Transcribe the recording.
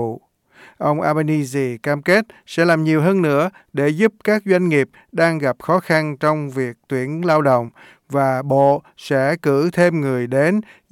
vụ. Ông Albanese cam kết sẽ làm nhiều hơn nữa để giúp các doanh nghiệp đang gặp khó khăn trong việc tuyển lao động và Bộ sẽ cử thêm người đến